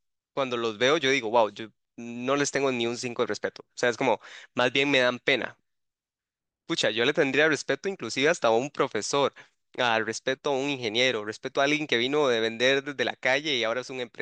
cuando los veo, yo digo, wow, yo no les tengo ni un cinco de respeto. O sea, es como, más bien me dan pena Pucha, yo le tendría respeto inclusive hasta a un profesor, al respeto a un ingeniero, respeto a alguien que vino de vender desde la calle y ahora es un